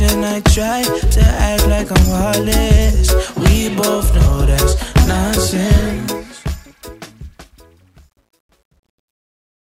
I try to act like I'm heartless. We both know that's nonsense.